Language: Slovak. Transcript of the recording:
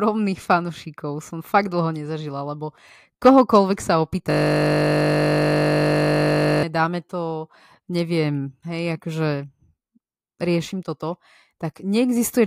skromných fanúšikov som fakt dlho nezažila, lebo kohokoľvek sa opýtam, dáme to, neviem, hej, akože riešim toto, tak neexistuje